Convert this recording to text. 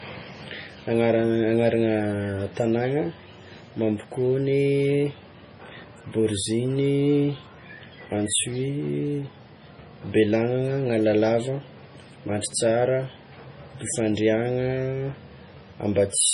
Agnarana agnarana tagnana: Mampikony, Boroziny, Antsohihy, Bealagnana, Analalava, Mandritsara, Befandriana, Ambatosihy,